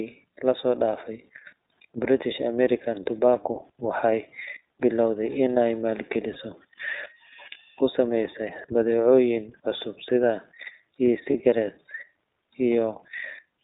u dambeeyay, British American Tobacco waxay bilowday inay maalgelin xooggan ku sameyso badeecooyin cusub oo u dhigma isbeddelka baahida macaamiisha. Waxaa ka mid ah badeecooyinkan cusub:e-cigarettesiyo